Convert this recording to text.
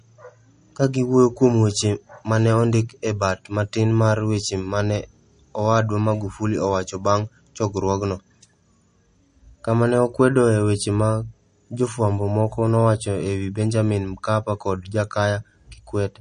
ka giwuoyo kuom weche ma ne ondiki e bat - matin mar weche ma ne Owadwa Magufuli owacho bang ' chokruogno, kama ne okwedoe weche ma jofwambo moko nowacho e wi Benjamin Mkapa kod Jakaya Kikwete,